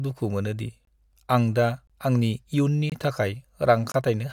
दुखु मोनो दि आं दा आंनि इयुननि थाखाय रां खाथायनो